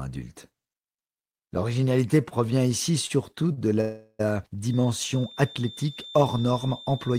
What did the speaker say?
adulte. L'originalité provient ici surtout de la dimension athlétique hors norme employée pour réaliser ce